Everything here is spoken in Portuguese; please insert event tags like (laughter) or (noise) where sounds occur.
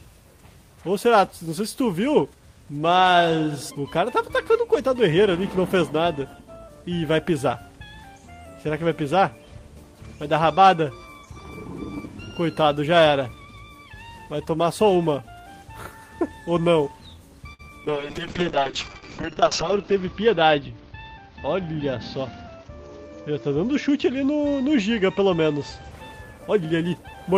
Ô, Cerato, não sei se tu viu, mas... O cara tava atacando o um coitado do Herreiro ali, que não fez nada. E vai pisar. Será que vai pisar? Vai dar rabada? Coitado, já era. Vai tomar só uma. (laughs) Ou não. Não, ele teve piedade. Pertassauro teve piedade. Olha só. Já tá dando chute ali no, no Giga, pelo menos. Olha ele ali.